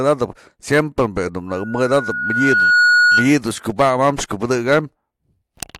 mëdatëp, siemprem bi'i nëkë mëdatëp mëdyë dun kyubabam kyubëdekam.